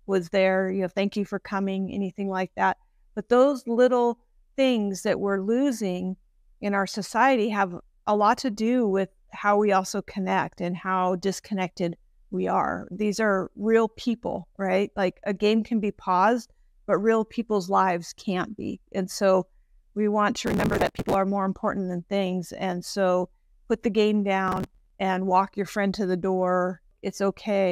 was there, you know, thank you for coming, anything like that. But those little things that we're losing in our society have a lot to do with how we also connect and how disconnected we are. These are real people, right? Like a game can be paused but real people's lives can't be. And so we want to remember that people are more important than things. And so put the game down and walk your friend to the door. It's okay